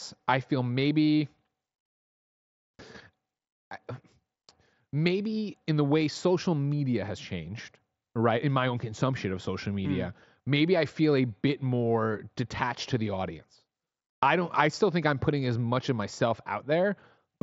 I feel maybe, maybe in the way social media has changed, right? In my own consumption of social hmm. media, mm. maybe I feel a bit more detached to the audience. I don't. I still think I'm putting as much of myself out there,